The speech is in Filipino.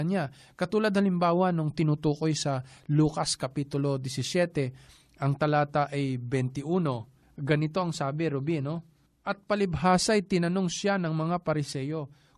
kanya. Katulad halimbawa nung tinutukoy sa Lucas Kapitulo 17, ang talata ay 21. Ganito ang sabi, Ruby, no? At palibhasa'y tinanong siya ng mga pariseyo,